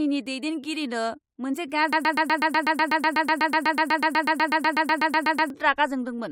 दैदेनगिरिनो मोनसे गाज्रि जोबोद रागा जोंदोंमोन।